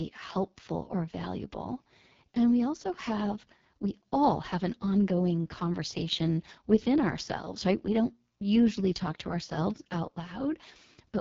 helpful or valuable. And we also have, we all have an ongoing conversation within ourselves, right? We don't usually talk to ourselves out loud, but